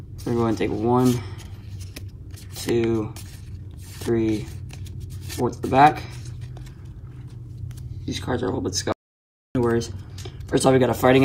We're going to take one, two, three, four to the back. These cards are a little bit scuffed no worries. First off, we got a Fighting